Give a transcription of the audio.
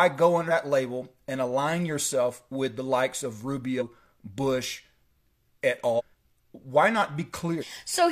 go under that label and align yourself with the likes of Rubio, Bush, et al. Why not be clear? So